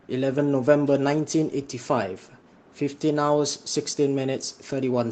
eleven November nineteen eighty five fifteen hours sixteen minutes thirty one